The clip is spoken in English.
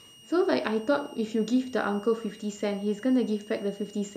so like I thought if you give the uncle fifty cents he's gonna give back the fifty